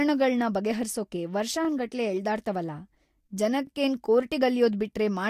ಪ್ರಕರಣಗಳ್ನ ಬಗೆಹರ್ಸೋಕೆ ವರ್ಷಾನ್‌ಗಟ್ಲೆ ಎಳ್ದಾಡ್ತವಲ, ಜನಕ್ಕೇನ್‌ ಕೋರ್ಟಿಗಲ್ಯೋದ್‌ ಬಿಟ್ರೆ